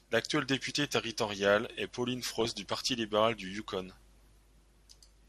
L'actuel député territoriale est Pauline Frost du Parti libéral du Yukon.